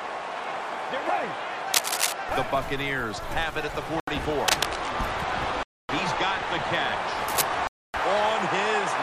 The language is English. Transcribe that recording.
The Buccaneers have it at the 44. He's got the catch. On his